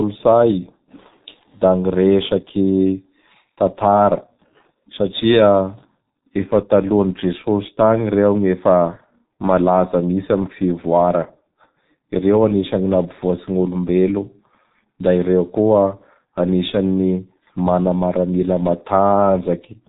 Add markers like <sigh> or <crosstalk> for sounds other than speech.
kolosay. <noise> Da gn resaky tatara <noise> satria <noise> efa taloan'i Jesosy tagny reo gn malaza mintsy am resaky fivoara. <noise> Reo agnisan napivoatsy gn'olombelo. Da ireo koa anisan'ny mana miaramila matanjaky